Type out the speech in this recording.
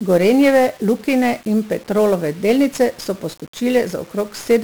Gorenjeve, Lukine in Petrolove delnice so poskočile za okrog sedem